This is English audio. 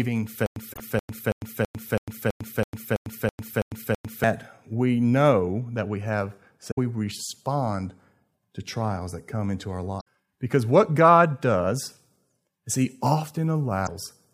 faith? that we know that we have we respond to trials that come into our lives. Because what God does is He often allows trials